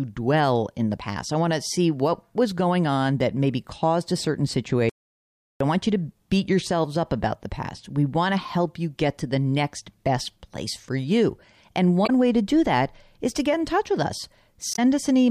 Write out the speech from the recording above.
dwell in the past i want to see what was going on that maybe caused a certain situation don't want you to beat yourselves up about the past we want to help you get to the next best place for you and one way to do that is to get in touch with us send us an